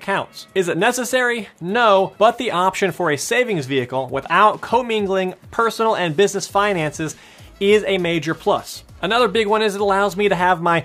accounts. Is it necessary? No, but the option for a savings vehicle without commingling personal and business finances is a major plus. Another big one is it allows me to have my